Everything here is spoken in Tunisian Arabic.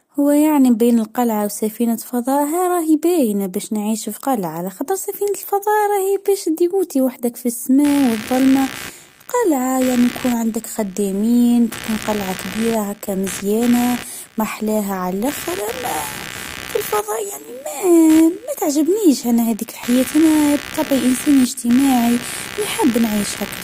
هو يعني بين القلعة وسفينة فضاهر راهي باينة باش نعيش قلعة الظلمة قلعة يعني يكون عندك خدامين نقلعك كبيرة هاكا مزيانة ماحلاها على في الفرا يما ما تعجبنيش انا هاديك الحياة انا انسان اجتماعي. نحب نعيشها